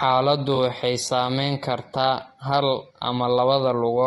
Xaaladdu waxay saameyn kartaa hal ama labada lugood.